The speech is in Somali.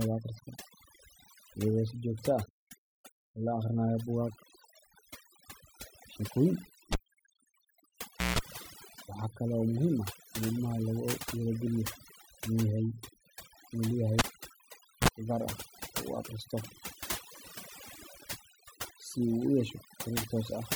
akhriska, iyagoo si joogto ah ula akhrinaya buugaag, sheekooyin, iyo Waxa kale oo muhiim ah in ilmaha lagu dhiirrigeliyo inuu leeyahay u gaar ah oo uu akhristo, si uu u yeesho xiriir toos ah